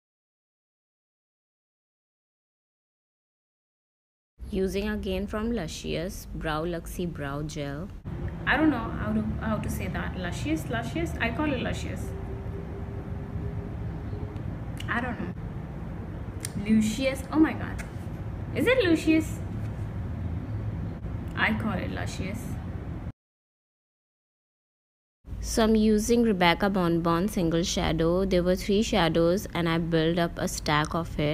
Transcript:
Using again from Luscious Brow Luxy Brow Gel. I don't know how to how to say that. Luscious, Luscious. I call it Luscious. I don't know. Lucius. Oh my god. Is it Lucius? I call it Luscious. So I'm using Rebecca Bonbon single shadow. There were three shadows and I built up a stack of it.